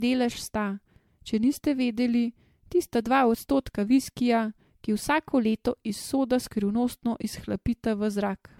delež sta, če niste vedeli, tista dva odstotka viskija, ki vsako leto iz soda skrivnostno izhlapita v zrak.